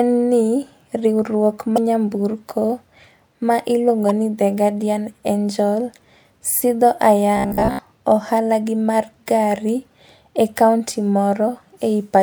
en ni riwruok nyamburko ma iluongo ni the guardian angel sidho ayanga ohala gi mar gari e kaunti moro e